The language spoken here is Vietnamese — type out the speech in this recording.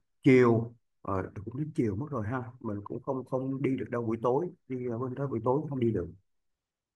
chiều ờ, cũng đến chiều mất rồi ha mình cũng không không đi được đâu buổi tối đi ờ, bên đó buổi tối cũng không đi được